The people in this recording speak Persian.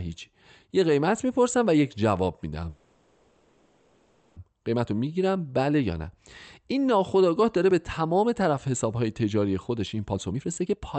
هیچی یه قیمت میپرسم و یک جواب میدم قیمت رو میگیرم بله یا نه این ناخداگاه داره به تمام طرف حسابهای تجاری خودش این پالسو میفرسته که